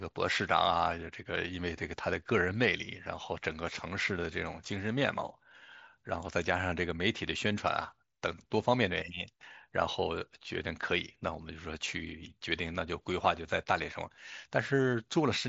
个博士长啊，这个因为这个他的个人魅力，然后整个城市的这种精神面貌，然后再加上这个媒体的宣传啊等多方面的原因，然后决定可以，那我们就说去决定，那就规划就在大连生活。但是住了十